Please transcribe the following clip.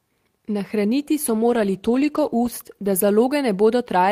Nahraniti so morali toliko ust, da zaloge ne bodo trajale